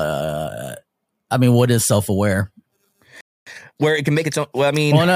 uh, I mean, what is self aware? where it can make its own. Well, I mean, well, no,